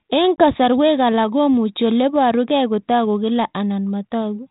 Eng'kasarwek alak komuchi ole parukei kotag'u kila anan matag'u